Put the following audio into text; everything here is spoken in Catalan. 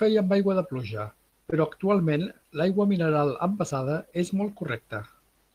feia amb aigua de pluja però actualment l'aigua mineral envasada és molt correcte.